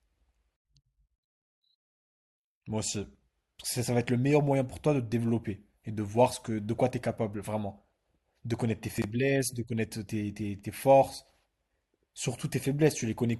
Moi aussi. Parce que ça ça va être le meilleur moyen pour toi de te développer et de voir ce que, de quoi tu es capable, vraiment. De connaître tes faiblesses, de connaître tes, tes- tes forces. Surtout tes faiblesses, tu les connais